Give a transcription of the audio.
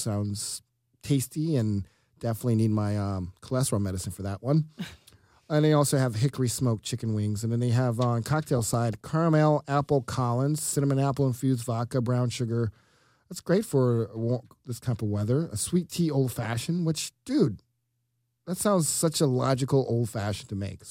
Sounds tasty and definitely need my um, cholesterol medicine for that one. and they also have hickory smoked chicken wings. And then they have uh, on cocktail side caramel apple Collins, cinnamon apple infused vodka, brown sugar. That's great for this type of weather. A sweet tea old fashioned, which, dude, that sounds such a logical old fashioned to make